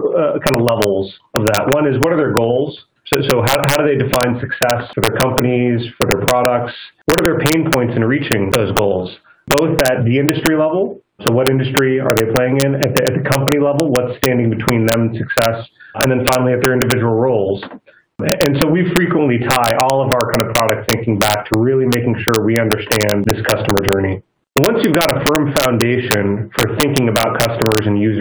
uh, kind of levels of that. One is what are their goals? So, so how, how do they define success for their companies, for their products? What are their pain points in reaching those goals? Both at the industry level, so what industry are they playing in at the, at the company level? What's standing between them and success? And then finally, at their individual roles, and so we frequently tie all of our kind of product thinking back to really making sure we understand this customer journey. Once you've got a firm foundation for thinking about customers and